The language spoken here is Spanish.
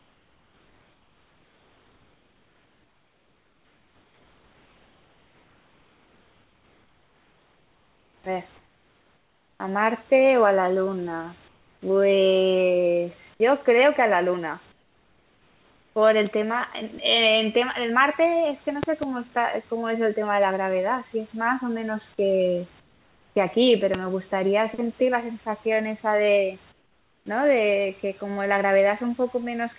A ver, ¿a Marte o a la Luna? Pues yo creo que a la Luna, por el tema, en, en tema, el Marte es que no sé cómo está, cómo es el tema de la gravedad, si es más o menos que, que aquí, pero me gustaría sentir la sensación esa de ¿no? De que como la gravedad es un poco menos que